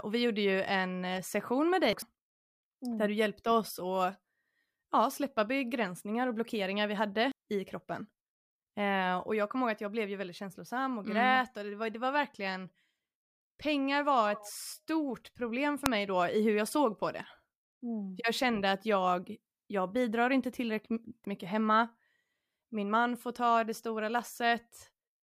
och vi gjorde ju en eh, session med Mm. Där du hjälpte oss att ja, släppa begränsningar och blockeringar vi hade i kroppen. Eh, och jag kommer ihåg att jag blev ju väldigt känslosam och mm. grät. Mm. Och det, var, det var verkligen... Pengar var ett stort problem för mig då i hur jag såg på det. Mm. Jag kände att jag, jag bidrar inte tillräck, mycket hemma. Min man får ta det stora lasset